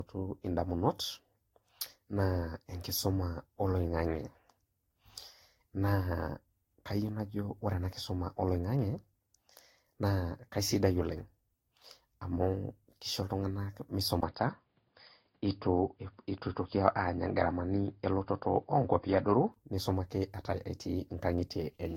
indamunot, naa enkisuma oloing'ang'e. Naa kayieu najo ore ena kisuma oloing'ang'e, naa kasidai oleng. Amu kisho iltung'anak misumata, itu itoki anya garamani elototo enkwapi adoru, nisulaki etii inkang'itie